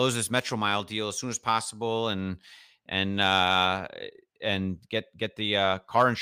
this Metro Mile deal as soon as possible, and and uh, and get get the uh, car